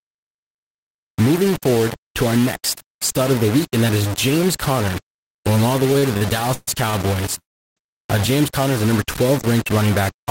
Moving forward to our next stud of the week, and that is James Conner going all the way to the Dallas Cowboys uh, James Conner is the number 12 ranked running back